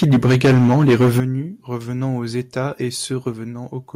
équilibre également les revenus revenant aux États et ceux revenant aux